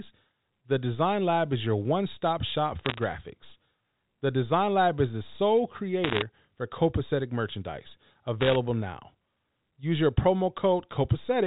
the Design Lab is your one-stop shop for graphics. The Design Lab is the sole creator for Copacetic merchandise, available now. Use your promo code Copacetic